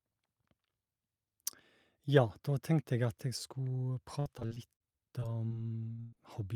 Ja, da tenkte jeg at jeg skulle prate litt om hobbyen